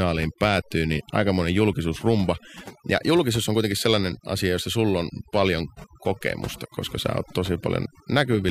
finaaliin päätyy, niin aikamoinen julkisuusrumba. Ja julkisuus on kuitenkin sellainen asia, jossa sulla on paljon kokemusta, koska sä oot tosi paljon näkyvillä,